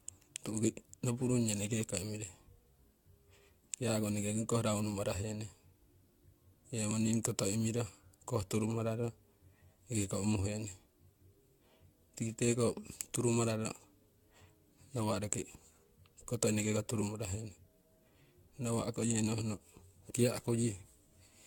tu'ki nopurungyo enekeko imire, kiyaku eneke ogi koh raunu marahe nee yewoning koto imiro koh turu mararo eneke ko umuhene tikite ko turu mararo nawa' roki koto eneke turumara hene. Nawa'ko yen nohno kiyaku yii